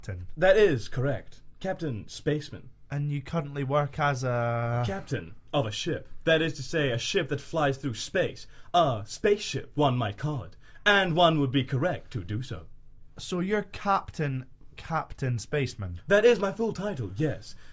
That is correct. Captain Spaceman. And you currently work as a. Captain of a ship. That is to say, a ship that flies through space. A spaceship, one might call it. And one would be correct to do so. So you're captain Captain Spaceman. That is my full title, yes.